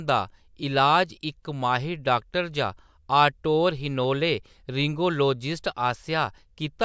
दा ईलाज इक माहिर डाक्टर जां ऑटोरहिनोलेरिंगोलोजिस्ट आसेआ कीता